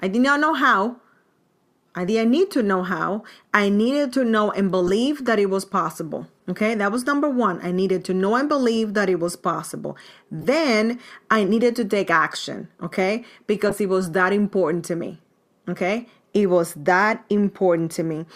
I did not know how. I didn't need to know how. I needed to know and believe that it was possible. Okay, that was number one. I needed to know and believe that it was possible. Then I needed to take action, okay, because it was that important to me. Okay, it was that important to me.